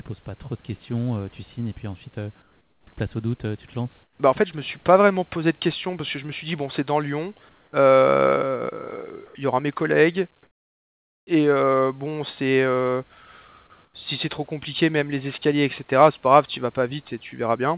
poses pas trop de questions, tu signes et puis ensuite plus place aux doutes, tu te lances bah En fait, je me suis pas vraiment posé de questions parce que je me suis dit, bon, c'est dans Lyon, il y aura mes collègues, et bon, si c'est trop compliqué, même les escaliers, etc., c'est pas grave, tu vas pas vite et tu verras bien.